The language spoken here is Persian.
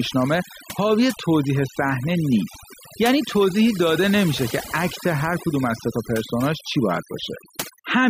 نمایشنامه حاوی توضیح صحنه نیست یعنی توضیحی داده نمیشه که اکت هر کدوم از تا پرسوناش چی باید باشه